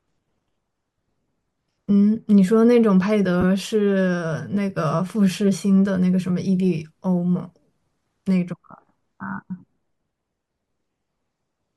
嗯，你说那种拍立得是那个富士新的那个什么 EVO 吗？那种啊